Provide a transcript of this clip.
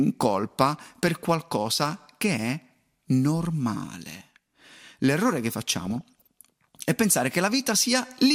in colpa per qualcosa che è normale. L'errore che facciamo e pensare che la vita sia